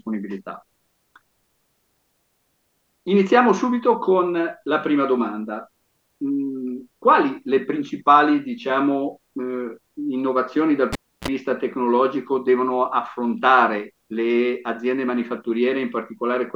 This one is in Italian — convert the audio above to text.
disponibilità. Iniziamo subito con la prima domanda. Mm, quali le principali diciamo, eh, innovazioni dal vista tecnologico devono affrontare le aziende manifatturiere, in particolare